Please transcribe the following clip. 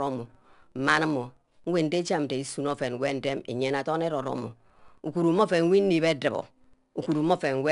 oh mma anim oh, musu weh ndejem ndi gunor ouen wor ndem iyenne adorn, uguru meh ouen